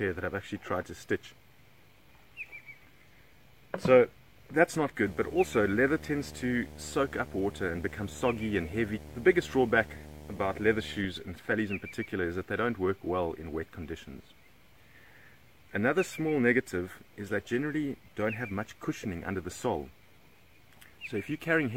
tear that I've actually tried to stitch. So that's not good, but also leather tends to soak up water and become soggy and heavy the biggest drawback about leather shoes and vellies in particular is that they don't work well in wet conditions. Another small negative is that generally don't have much cushioning under the sole. So if you're carrying